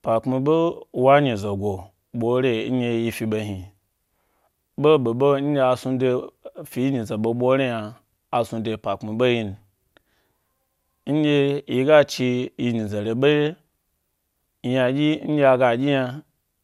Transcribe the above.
pa kpmi ɓe wa nyi ze go-ɓore nɗye yi fi ɓe hni, ɓeɓe in dye a snu de fi nyi ɓ ɓore yna asnu de’ pa kpmi ɓe yi yin. Nɗye yi ga chi yi nyi ze re ɓe wye, ynadyi nɗye aga dyi yna